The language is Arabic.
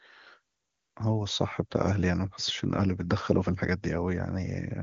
هو الصح بتاع اهلي انا ما بحسش ان اهلي بيتدخلوا في الحاجات دي قوي يعني